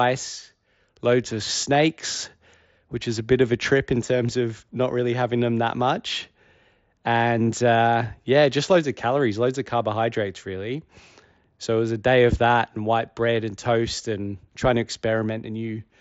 rice, loads of snakes, which is a bit of a trip in terms of not really having them that much. And uh, yeah, just loads of calories, loads of carbohydrates, really. So it was a day of that and white bread and toast and trying to experiment and new,